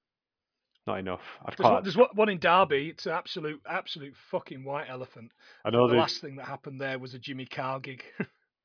not enough. I'd there's, one, there's one in Derby. It's an absolute, absolute fucking white elephant. I know the last thing that happened there was a Jimmy Carr gig.